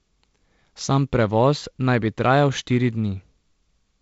Sam prevoz naj bi trajal štiri dni.